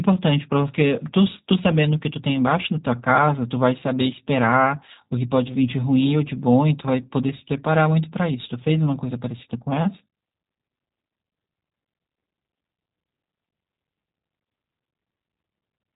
importante, porque tu, tu sabendo o que tu tem embaixo da tua casa, tu vai saber esperar o que pode vir de ruim ou de bom, e tu vai poder se preparar muito pra isso. Tu fez uma coisa parecida com essa?